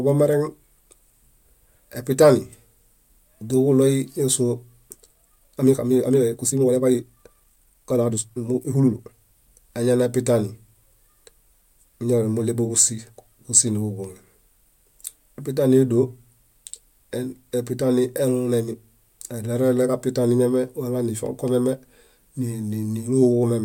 moleḃomereŋ, epitani dóġuɭoi ġáso kúsi miġuileḃai kalo adus nimuna húlulu, añanaepitani, muñaranimuɭew bóġusi. Gúsiniġuguoŋ. Epitani dó epitanielunemi, iɭereɭe kapitani miame wala nifonkomiame, níloġomiame.